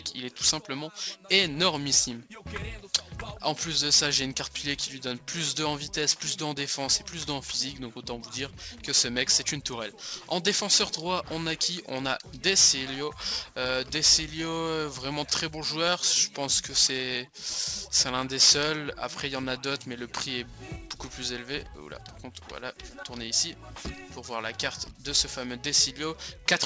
il est tout simplement énormissime. En plus de ça, j'ai une carte pilée qui lui donne plus 2 en vitesse, plus 2 en défense et plus 2 en physique. Donc autant vous dire que ce mec, c'est une tourelle. En défenseur droit, on a qui On a Desilio Euh, vraiment très bon joueur. Je pense que c'est l'un des seuls. Après, il y en a d'autres, mais le prix est beaucoup plus élevé. Oula, par contre, voilà, je vais tourner ici pour voir la carte de ce fameux Desilio,